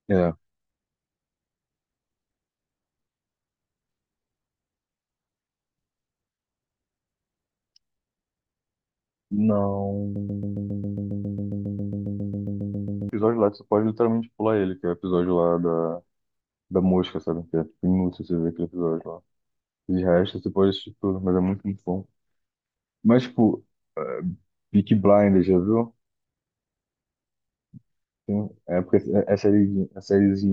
É. Não. episódio lá que você pode literalmente pular ele, que é o episódio lá da, da mosca, sabe? Que é tipo, inútil você ver aquele episódio lá. De resto, você pode assistir tudo, mas é muito, muito bom. Mas, tipo, uh, Peaky Blinders, já viu? Tem, um, é porque é, é série, é sériezinha